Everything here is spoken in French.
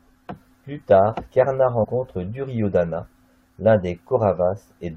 Plus tard, Karna rencontre Duryodhana, l'un des Kauravas, et